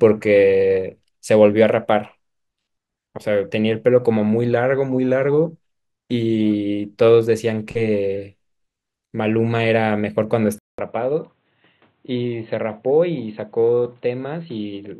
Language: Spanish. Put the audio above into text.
porque se volvió a rapar. O sea, tenía el pelo como muy largo, muy largo, y todos decían que Maluma era mejor cuando estaba rapado, y se rapó y sacó temas y